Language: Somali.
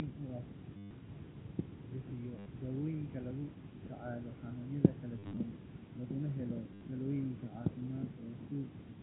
ah oo lagu bixiyo dawooyinka lagula tacaalo xanuunnada kala duwan, laguna helo talooyin caafimaad oo ku